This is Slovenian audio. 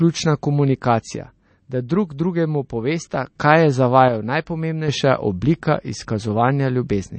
ključna komunikacija, da drug drugemu povesta, kaj je za vaju najpomembnejša oblika izkazovanja ljubezni.